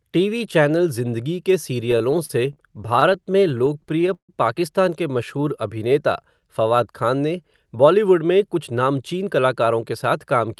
TV channel ज़िंदगी के सीरियलों से, भारत में लोकप्रिय पाकिस्तान के मशहूर अभिनेता, फ़वाद ख़ान ने, बॉलीवुड में कुछ नामचीन कलाकारों के साथ काम